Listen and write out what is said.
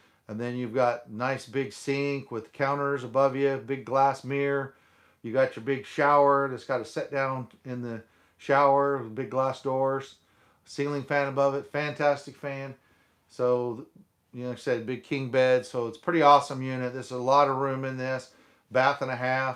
And then you've got nice big sink with counters above you, big glass mirror. You got your big shower that's got a set down in the shower with big glass doors, ceiling fan above it, fantastic fan. So, you know, like I said, big king bed. So it's pretty awesome unit. There's a lot of room in this, bath and a half.